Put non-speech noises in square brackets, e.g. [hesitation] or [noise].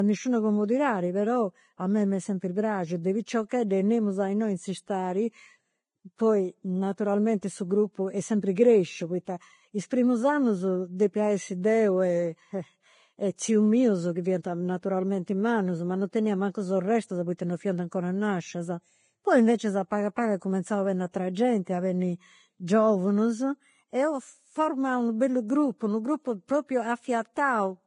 nisciuna comodidadi. Però [unintelligible] sempri praxia, de piciochedda 'enimus a innoi in s'istadi, poi naturalmenti su gruppu est sempri, [unintelligible] poita is primus annus depia essi deu e [hesitation] e tzius mius chi fiant naturalmenti mannus. Ma non tenia mancu sorrestas poita non fiant 'ncora nascias. Poi invecias a pagu a pagu at cumenzau a benniri ateras genti, a benniri giovunus. E eus formau u' bellu gruppu, unu gruppu propriu afiatau